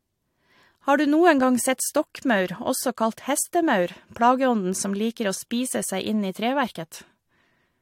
Har du noen gang sett stokkmaur, også kalt hestemaur, plageånden som liker å spise seg inn i treverket?